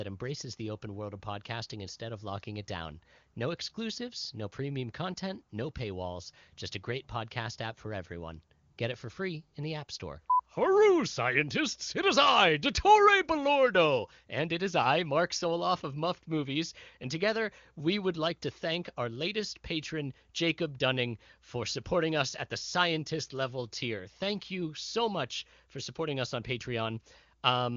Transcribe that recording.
that embraces the open world of podcasting instead of locking it down. No exclusives, no premium content, no paywalls, just a great podcast app for everyone. Get it for free in the App Store. Hooroo, scientists! It is I, Dottore Balordo! And it is I, Mark Soloff of Muffed Movies, and together we would like to thank our latest patron, Jacob Dunning, for supporting us at the scientist level tier. Thank you so much for supporting us on Patreon. Um,